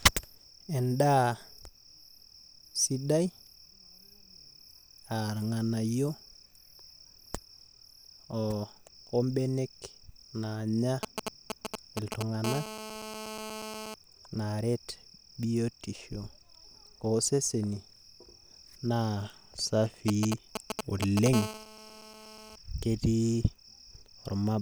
Endaa sidai ah irng'anayio obenek naanya iltung'anak, naaret biotisho oseseni, naa safii oleng, ketii